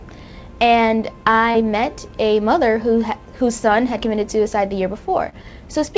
and I met a mother who whose son had committed suicide the year before. So,